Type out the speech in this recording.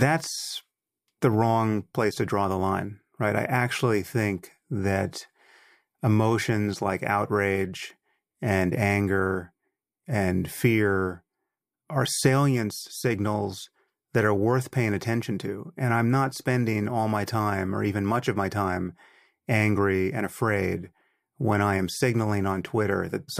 That's the wrong place to draw the line, right? I actually think that emotions like outrage and anger and fear are salience signals that are worth paying attention to. And I'm not spending all my time or even much of my time angry and afraid when I am signaling on Twitter that